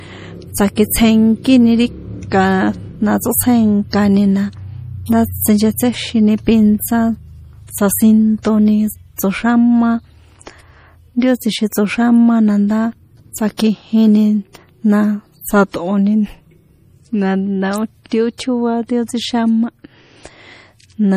tsakitsjenkíni ri ka na tsꞌótsjenkani na ndá sinchetséxini pinza tsasintoni tsoxáma ri ó tsjixin tsoxáma na ndá tsakjijini na tsjatꞌoni na na ó ti ó tjóá ri ó tsíxámá